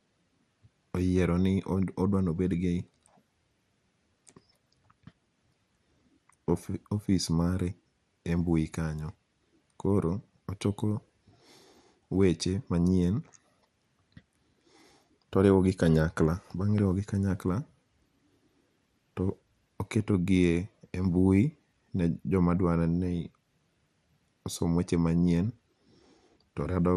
oyiero ni odwa no obed gi office mare e mbui kanyo, koro ochoko weche manyien to oriwogi kanyakla, bang' riwogi kanyakla to oketogie mbui ne jomadwaro ni osom weche manyien to rado